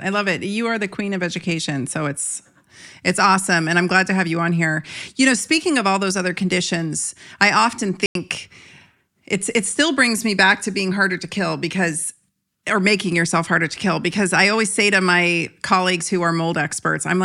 I love it. You are the queen of education, so it's it's awesome, and I'm glad to have you on here. You know, speaking of all those other conditions, I often think it's it still brings me back to being harder to kill because or making yourself harder to kill because I always say to my colleagues who are mold experts, I'm